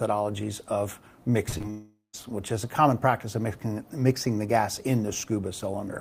methodologies of mixing which is a common practice of mixing, mixing the gas in the scuba cylinder.